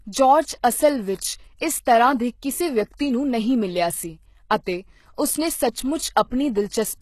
George ਅਸਲ ਵਿੱਚ ਇਸ ਤਰ੍ਹਾਂ ਦੇ ਕਿਸੇ ਵਿਅਕਤੀ ਨੂੰ ਨਹੀਂ ਮਿਲਿਆ ਸੀ, ਅਤੇ ਉਸਨੇ ਸੱਚਮੁੱਚ ਆਪਣੀ ਦਿਲਚਸਪੀ